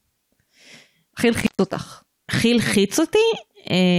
הכי הלחיץ אותך. הכי הלחיץ אותי?